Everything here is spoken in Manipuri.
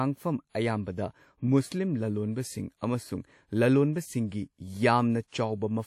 ꯍꯤꯊꯥꯡꯐꯝ ꯑꯌꯥꯝꯕꯗ ꯃꯨꯁꯂꯤꯝ ꯂꯂꯣꯟꯕꯁꯤꯡ ꯑꯃꯁꯨꯡ ꯂꯂꯣꯟꯕꯁꯤꯡꯒꯤ ꯌꯥꯝꯅ ꯆꯥꯎꯕ